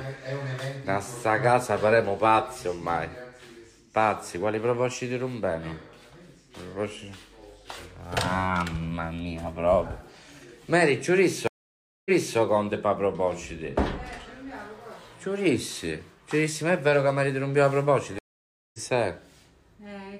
Eh, da sta casa faremo pazzi ormai. Pazzi, quali propositi rompeno? Eh, propositi... Mamma mia, proprio. Mary, giurisso conte pa proposite. Eh, Giurissi. Giurissi, ma è vero che Mary ti a proposite, sa. Eh,